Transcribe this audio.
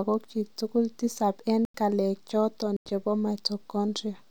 logok chiig tugul tisab en kalekchoton chebo mitochondria.